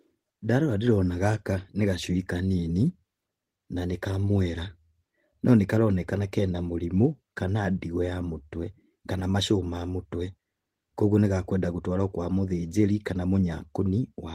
Ndarora ndĩrona gaka nĩ gacui kanini na nĩ kamwera, nonĩ karonekana kena mũrimũ kana ndigũ ya mũtwe, kana macũ ma mũtwe. Kuoguo nĩ gekwenda gũtwarwo kwa mũthĩnjĩri kana mũcakoni wa